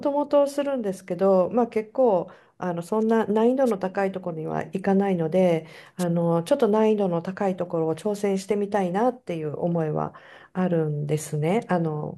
ともとするんですけど、まあ、結構、あの、そんな難易度の高いところには行かないので、あの、ちょっと難易度の高いところを挑戦してみたいなっていう思いはあるんですね。あの、